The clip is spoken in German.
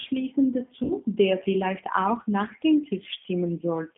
abschließend dazu, der vielleicht auch nachdenklich stimmen sollte.